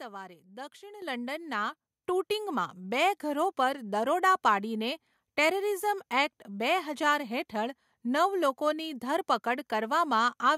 સવારે, દક્ષિણ લંડનના ટૂટિંગમાં બે ઘરો પર દરોડા પાડીને ટેરરિઝમ એક્ટ બે હજાર હેઠળ નવ લોકોની ધરપકડ કરવામાં